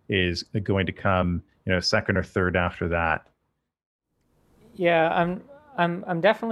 is going to come, you know, second or third after that. Yeah, I'm I'm I'm definitely